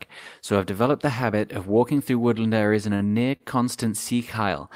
so I've developed the habit of walking through woodland areas in a near constant sieg heil